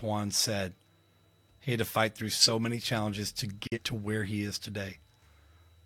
Tuan said. He had to fight through so many challenges to get to where he is today